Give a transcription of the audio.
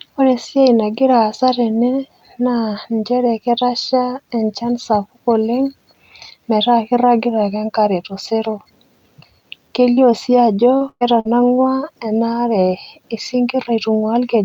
Ore siai nagiraasa tene naa nchere eketasha enchan sapuk oleng' metaa keirragita ake enkare tosero. Kelioo sii ajo ketanang'ua enaare isinkirr aitung'uaa ilkejeke